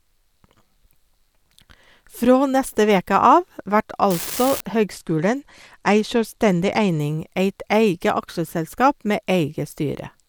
Frå neste veke av vert altså høgskulen ei sjølvstendig eining , eit eige aksjeselskap med eige styre.